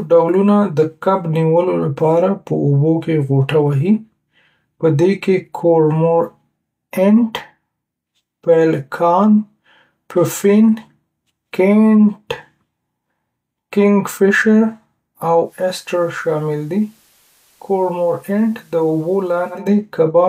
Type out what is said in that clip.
ډولونه د کب نیولو لپاره په اوبو کې غوټه وهي. پدې کې کورمورانټ، پیلیکان، پفین، ګینټ، کنگ فشیر او اویسټر شامل دي. کورمورانټ د اوبو لاندې کبانو